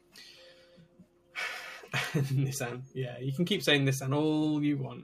Nissan, yeah, you can keep saying Nissan all you want.